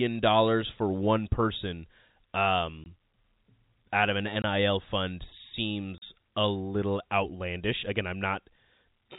dollars for one person um, out of an NIL fund seems a little outlandish. Again, I'm not